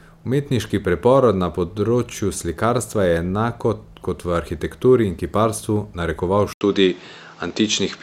Umetniški preporod na področju slikarstva je, enako kot v arhitekturi in kiparstvu, narekoval študij antičnih